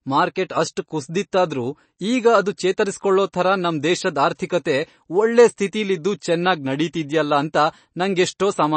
market ಅಷ್ಟ್ ಕುಸ್ದಿತ್ತಾದ್ರೂ ಈಗ ಅದು ಚೇತರಿಸ್ಕೊಳೋ ಥರ ನಮ್ ದೇಶದ್ ಆರ್ಥಿಕತೆ ಒಳ್ಳೆ ಸ್ಥಿತಿಲಿದ್ದು ಚೆನ್ನಾಗ್ ನಡೀತಿದ್ಯಲ್ಲ ಅಂತ ನಂಗೆಷ್ಟೋ